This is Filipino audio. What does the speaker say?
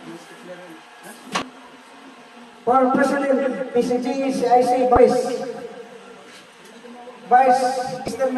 For President PCG CIC Bagwis. Vice External